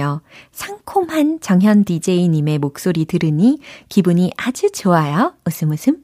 상콤한 정현 DJ님의 목소리 들으니 기분이 아주 좋아요. 웃음 웃음.